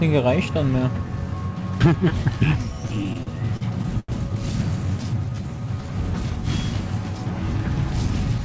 nicht gereicht dann mehr.